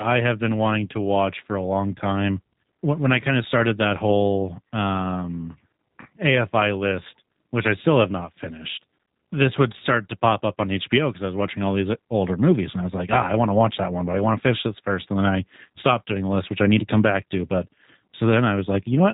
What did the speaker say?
I have been wanting to watch for a long time. When, when I kind of started that whole um, AFI list, which I still have not finished, this would start to pop up on HBO because I was watching all these older movies and I was like, ah, I want to watch that one, but I want to finish this first. And then I stopped doing the list, which I need to come back to. But so then I was like, you know what?